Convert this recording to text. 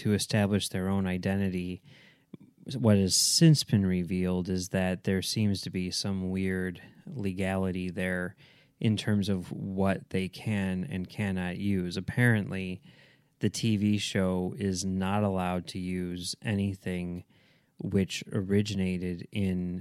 to establish their own identity. What has since been revealed is that there seems to be some weird legality there in terms of what they can and cannot use. Apparently, the TV show is not allowed to use anything which originated in